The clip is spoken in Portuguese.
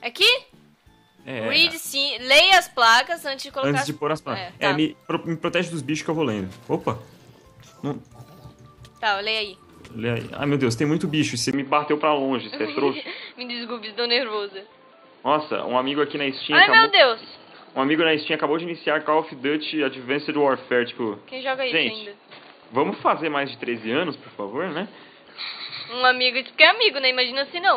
Aqui? É. Read sim, leia as placas antes de colocar. Antes de pôr as placas. É, é tá. é me, pro, me, protege dos bichos que eu vou lendo. Opa. Não. Tá, leia aí. Leia aí. Ai meu Deus, tem muito bicho. Você me bateu pra longe, você é trouxa. me desculpe, estou nervosa. Nossa, um amigo aqui na Steam. Ai acabou... meu Deus. Um amigo na Steam acabou de iniciar Call of Duty Advanced Warfare, tipo. Quem joga isso gente, ainda? Vamos fazer mais de 13 anos, por favor, né? Um amigo, isso porque é amigo, né? Imagina se não.